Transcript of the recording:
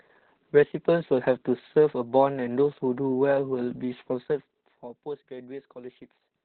recipients will have to serve a bond and those who do well will be sponsored for postgraduate scholarships